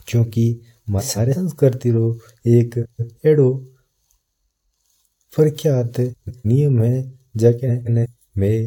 हा कि मनी संस्कृति म बन्दरा